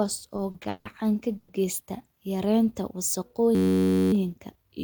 oo gacan ka geysta yaraynta wasakhowga